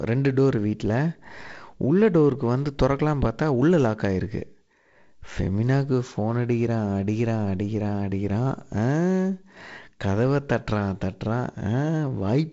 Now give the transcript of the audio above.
ரெண்டு டோர் வீட்டில் உள்ள டோருக்கு வந்து திறக்கலாம் பார்த்தா உள்ளே லாக் ஆகிருக்கு ஃபெமினாவுக்கு ஃபோன் அடிக்கிறான் அடிக்கிறான் அடிக்கிறான் அடிக்கிறான் கதவை தட்டுறான் தட்டுறான் வாய்ப்பே